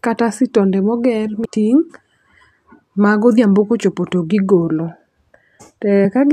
kata sitonde moger minyalo ting' ma godhiambo kochopo to gigolo. To ka